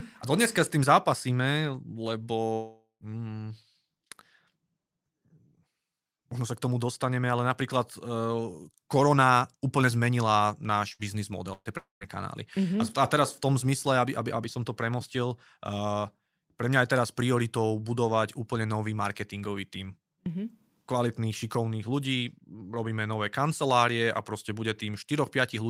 A do dneska s tým zápasíme, lebo... Mm, možno sa k tomu dostaneme, ale napríklad e, korona úplne zmenila náš biznis model a tie kanály. Mm-hmm. A, a teraz v tom zmysle, aby, aby, aby som to premostil, e, pre mňa je teraz prioritou budovať úplne nový marketingový tím. Mm-hmm kvalitných, šikovných ľudí, robíme nové kancelárie a proste bude tým 4-5